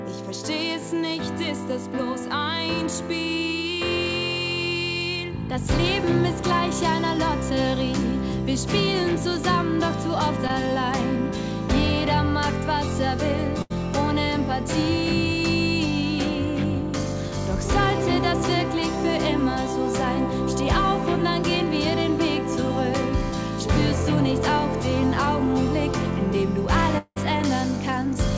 Ich verstehe es nicht, ist das bloß ein Spiel? Das Leben ist gleich einer Lotterie. Wir spielen zusammen, doch zu oft allein was er will, ohne Empathie.